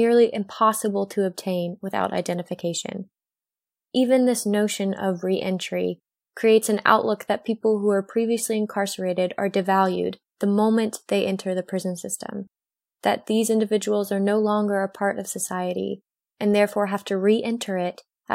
nearly impossible to obtain without identification. Even this notion of reentry creates an outlook that people who are previously incarcerated are devalued the moment they enter the prison system, that these individuals are no longer a part of society and therefore have to re enter it